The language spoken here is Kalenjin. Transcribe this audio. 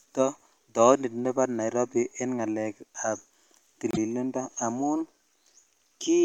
taonit nebo Nairobi en ngalek ab tililindo ki